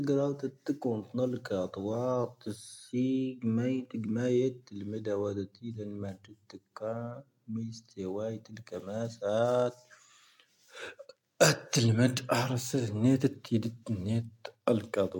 ⵀⴰⵍⵇⴰ ⴰⴷⴰⵡⴰⵔ ⵜⵉⵇⵎⴰ ⵉ ⵜⵉⴳⵎⴰⵉ ⵜⵉⵍⵎⴰ